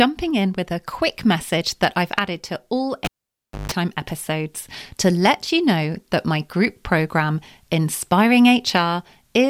jumping in with a quick message that I've added to all Time episodes to let you know that my group program, Inspiring HR, is